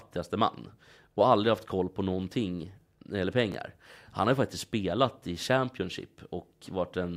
fattigaste man och aldrig haft koll på någonting när det gäller pengar. Han har ju faktiskt spelat i Championship och, varit en,